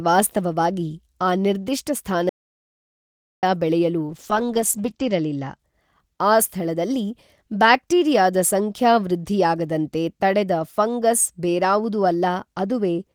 ವಾಸ್ತವವಾಗಿ ಆ ನಿರ್ದಿಷ್ಟ ಸ್ಥಾನದಲ್ಲಿ ಬೆಳೆಯಲು ಫಂಗಸ್ ಬಿಟ್ಟಿರಲಿಲ್ಲ, ಆ ಸ್ಥಳದಲ್ಲಿ ಬ್ಯಾಕ್ಟೀರಿಯಾದ ಸಂಖ್ಯಾ ವೃದ್ಧಿಯಾಗದಂತೆ ತಡೆದ ಫಂಗಸ್ ಬೇರಾವುದೂ ಅಲ್ಲ ಅದುವೇ